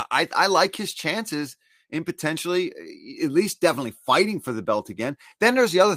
I, I like his chances in potentially, eh, at least definitely fighting for the belt again. Then there's the other